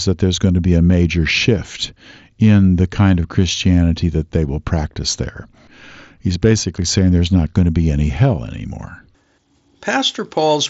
that there's going to be a major shift in the kind of Christianity that they will practice there. He's basically saying there's not going to be any hell anymore. Pastor Paul's